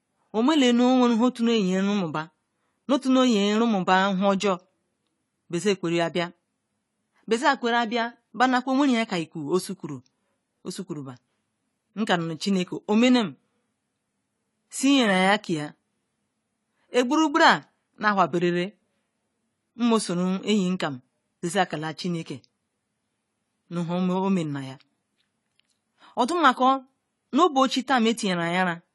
omen lela otugal yin rumon wun jor bezekwe bia beze onakwu ikwu we neniyin sukuru ba nu ome nem si yeran kia eboru bra nu aw ha berara mmozon eyin zenkela chi neke zen aka nu omenew nu humma omennre odo ma kol nooga oboyachi